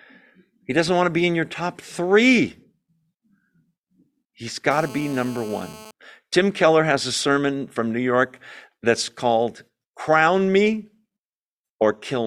he doesn't want to be in your top three. He's got to be number one. Tim Keller has a sermon from New York that's called Crown Me or kill